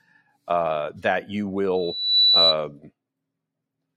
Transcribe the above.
uh, that you will, um,